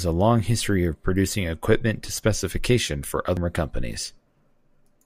a long history of producing equipment to specification for other camera companies.